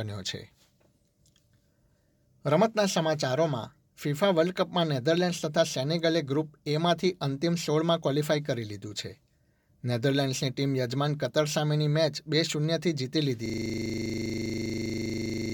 બન્યો છે રમતના સમાચારોમાં ફિફા વર્લ્ડ કપમાં નેધરલેન્ડ્સ તથા સેનેગલે ગ્રુપ એમાંથી અંતિમ સોળમાં ક્વોલિફાય કરી લીધું છે નેધરલેન્ડ્સની ટીમ યજમાન કતર સામેની મેચ બે શૂન્યથી જીતી લીધી